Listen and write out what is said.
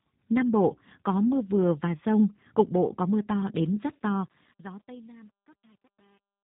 Nam Bộ có mưa vừa và rông, cục bộ có mưa to đến rất to, gió Tây Nam cấp 2, cấp 3,